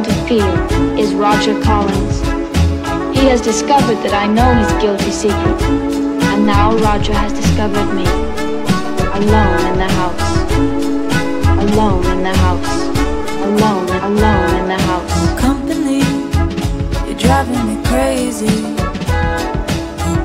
to fear is Roger Collins. He has discovered that I know his guilty secret, and now Roger has discovered me. Alone in the house. Alone in the house. Alone, alone in the house. Company, you're driving me crazy.